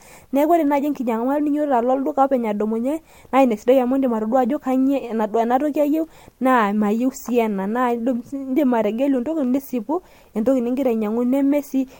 neeku ore naaji enkinyiang'a nidumunye alo olduka openy naa ina esidai amu indim atejo ena toki ayieu mayieu sii ena.